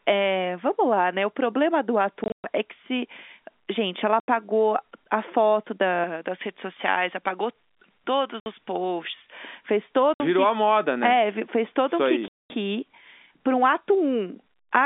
é, vamos lá, né? O problema do Atum é que se. Gente, ela apagou a foto da, das redes sociais, apagou todos os posts, fez todo um Virou que... a moda, né? É, fez todo Isso um kikiki para um ato 1.